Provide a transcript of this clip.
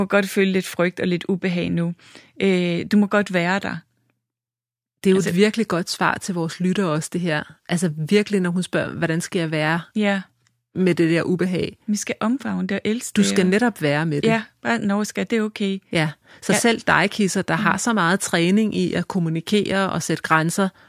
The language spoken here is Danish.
må godt føle lidt frygt og lidt ubehag nu. Øh, du må godt være der. Det er jo altså, et virkelig godt svar til vores lytter også, det her. Altså virkelig, når hun spørger, hvordan skal jeg være? Ja med det der ubehag. Vi skal omfavne det og elske Du skal det, netop være med det. Ja, bare, når skal det er okay. Ja, så ja. selv dig, Kisser, der mm. har så meget træning i at kommunikere og sætte grænser,